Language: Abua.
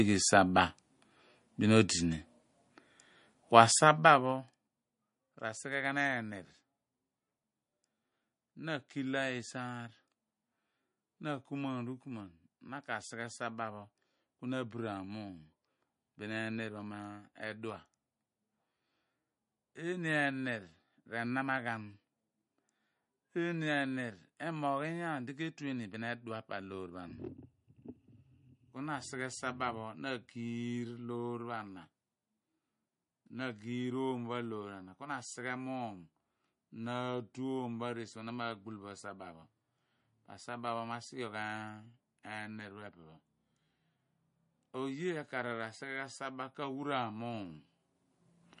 adighi saba tin odi ni ku asa ba pho rasighe ghan eenir na akila iisaauh na akumuan rukumuan na ka sughe saba pho ka na aburaan muum ton ehnir pho me tua eeni ehnir r'enamaghan eeni ehnir emoogh inyaan di ko/ine ni bin edua wor ana ku na asughe sa ba pho na agio ebiwor pho ana na agiieh romo pho aloor pho ana na agiirh oomo pho aloor pho ana ku na asighe muum ni na aachu oomo pho aniisi pho na ma gbul bo saba pho anirsi pho na ma gbul bo saba pho asapa pho ma asigniogh ehnir pho epe pho oye akar ra sighe ghan siba ka awuraam muum